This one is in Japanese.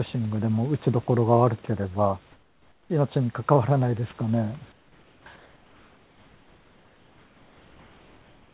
シングでも打ちどころが悪ければ、命に関わらないですかね。